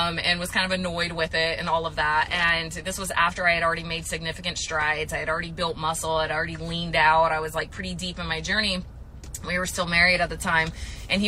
and was kind of annoyed with it and all of that. And this was after I had already made significant strides. I had already built muscle. I'd already leaned out. I was like pretty deep in my journey. We were still married at the time. And he